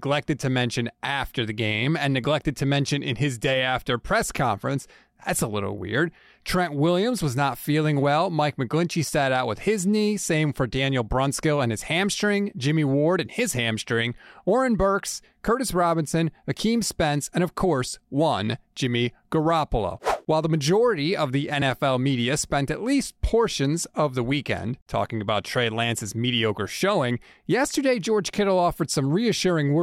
neglected to mention after the game and neglected to mention in his day after press conference that's a little weird. Trent Williams was not feeling well. Mike McGlinchey sat out with his knee. Same for Daniel Brunskill and his hamstring, Jimmy Ward and his hamstring, Oren Burks, Curtis Robinson, Akeem Spence, and of course, one, Jimmy Garoppolo. While the majority of the NFL media spent at least portions of the weekend talking about Trey Lance's mediocre showing, yesterday George Kittle offered some reassuring